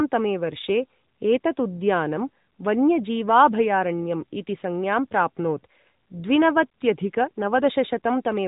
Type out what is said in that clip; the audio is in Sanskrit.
तमे वर्षे एतत् उद्यानं वन्यजीवाभयारण्यम् इति संज्ञाम् प्राप्नोत्, द्विनवत्यधिक नवदशशतं तमे